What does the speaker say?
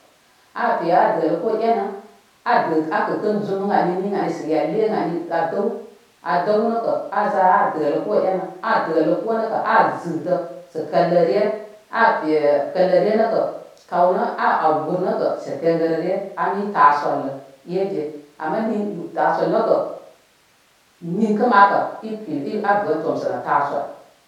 a pe a dələ ko enə. A kə kən zum ən ani sən yəlle ən ani sən a dəw, a dəw nəkə a za a dələ ko enə. A dələ ko nəkə a zətə sə kəlləre. A' pe kəlləre nə kə kaw a' aw gur nəkə sə tengərəre a mi tasəllə ege. Ama nin tasəl nəkə nənkə makə i pir ən a bə tomsə na tasəl.